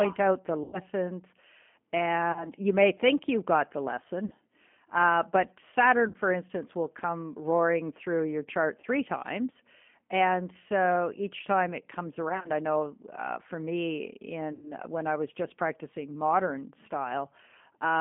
point yeah. out the lessons, and you may think you've got the lesson. Uh, but Saturn, for instance, will come roaring through your chart three times. And so each time it comes around, I know uh, for me, in when I was just practicing modern style,